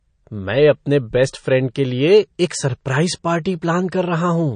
मैं अपने best friend के लिए एक सरप्राइज़ पार्टी प्लान कर रहा हूँ।